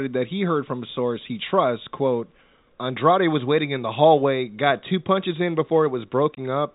that he heard from a source he trusts, quote, Andrade was waiting in the hallway, got two punches in before it was broken up,